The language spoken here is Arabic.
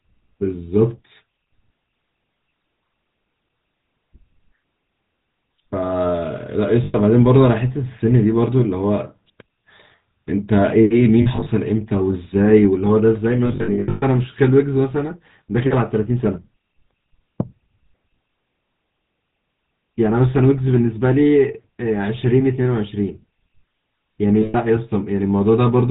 بالظبط ف لا لسه بعدين برضه انا حتة السن دي برضه اللي هو انت ايه ايه مين حصل امتى وازاي واللي هو ده ازاي مثلا ايه مثلا انا مش متخيل ويجز مثلا داخل على 30 سنة يعني انا مثلا ويجز بالنسبة لي آه، عشرين اتنين وعشرين يعني لا يا اسطى يعني الموضوع ده برضو